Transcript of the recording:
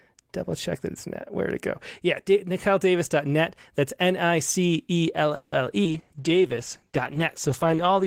Double check that it's net. Where would it go? Yeah, da- That's N I C E L L E davis.net. So find all these